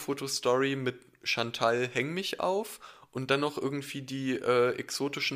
Fotostory mit Chantal Häng mich auf und dann noch irgendwie die äh, exotischen